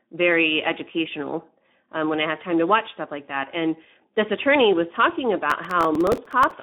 very educational um, when I have time to watch stuff like that. And this attorney was talking about how most cops